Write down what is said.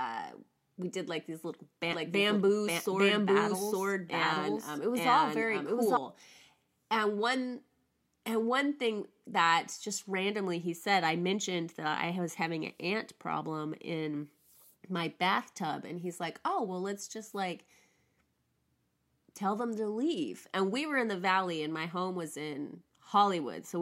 uh, we did like these little ba- bamboo sword battles, and um, it was all very cool. And one and one thing that just randomly he said, I mentioned that I was having an ant problem in my bathtub, and he's like, "Oh, well, let's just like." tell them to leave. And we were in the valley, and my home was in Hollywood. So